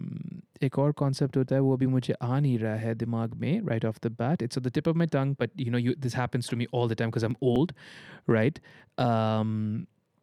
एक और कॉन्सेप्ट होता है वो अभी मुझे आ नहीं रहा है दिमाग में right off the bat it's the tip of my tongue but you know you this happens to me all the time because I am old right